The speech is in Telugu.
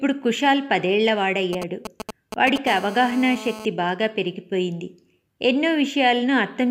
ఇప్పుడు కుషాల్ పదేళ్లవాడయ్యాడు వాడికి అవగాహన శక్తి బాగా పెరిగిపోయింది ఎన్నో విషయాలను అర్థం